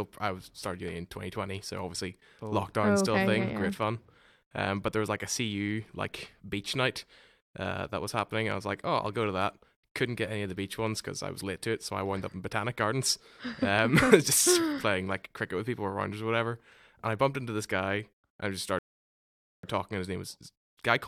I was started doing in 2020, so obviously oh. lockdown oh, still a thing, yeah, great fun. Um, but there was like a CU like beach night uh, that was happening. I was like, oh, I'll go to that. Couldn't get any of the beach ones because I was late to it, so I wound up in Botanic Gardens, um, just playing like cricket with people around or whatever. And I bumped into this guy. I just started talking. His name was guy called